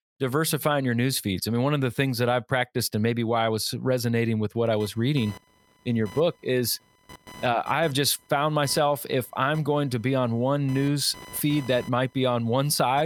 diversifying your news feeds. I mean, one of the things that I've practiced and maybe why I was resonating with what I was reading in your book is uh, I've just found myself if I'm going to be on one news feed that might be on one side,